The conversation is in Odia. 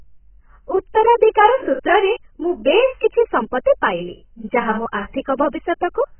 ଉତ୍ତରାଧିକାର ସୂତ୍ରରେ ମୁଁ ବେଶ୍ କିଛି ସମ୍ପତ୍ତି ପାଇଲି ଯାହା ମୋ ଆର୍ଥିକ ଭବିଷ୍ୟତକୁ